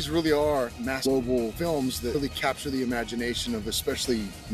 really are massive global films that really capture the imagination of especially